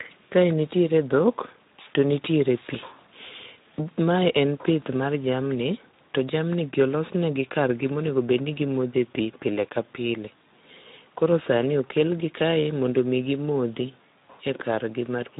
Kae nitiere dhok to nitiere pi. Mae en pith mar jamni, to jamni gi olosnegi kargi monegobedni gimodhe pi pile ka pile. Koro sani okelgi kar modho mi gimodhi e kargi mar